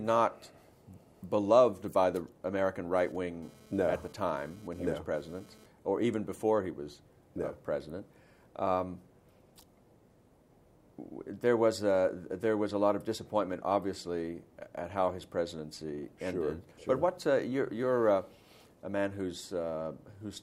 not beloved by the American right wing no. at the time when he no. was president, or even before he was uh, no. uh, president. Um, there was a there was a lot of disappointment, obviously, at how his presidency ended. Sure, sure. But what's uh, your your uh, a man who's uh, who